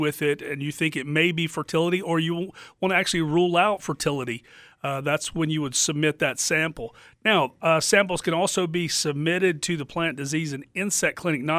with it and you think it may be fertility, or you want to actually rule out fertility, uh, that's when you would submit that sample. Now, uh, samples can also be submitted to the Plant Disease and Insect Clinic, not